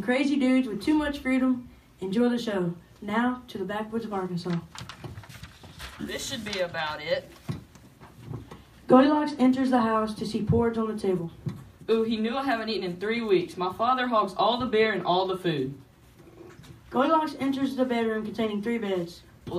crazy dudes with too much freedom. Enjoy the show. Now, to the backwoods of Arkansas. This should be about it. Goldilocks enters the house to see porridge on the table. Oh, he knew I haven't eaten in three weeks. My father hogs all the beer and all the food. Goldilocks enters the bedroom containing three beds. Well,